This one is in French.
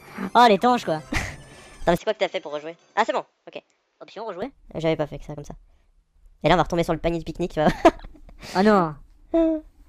oh, l'étanche, quoi. Attends, mais c'est quoi que t'as fait pour rejouer Ah, c'est bon. Ok. Option, rejouer J'avais pas fait que ça, comme ça. Et là, on va retomber sur le panier de pique-nique, ah oh non